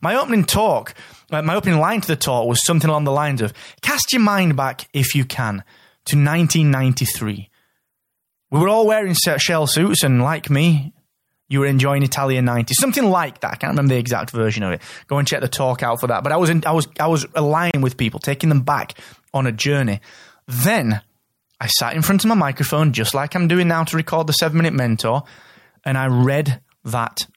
My opening talk, uh, my opening line to the talk was something along the lines of "Cast your mind back, if you can, to 1993." We were all wearing shell suits, and like me, you were enjoying Italian 90s, something like that. I can't remember the exact version of it. Go and check the talk out for that. But I was in, I was I was aligning with people, taking them back on a journey. Then I sat in front of my microphone, just like I'm doing now to record the seven minute mentor, and I read that